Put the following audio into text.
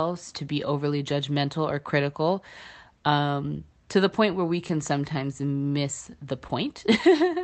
to be overly judgmental or critical, um, to the point where we can sometimes miss the point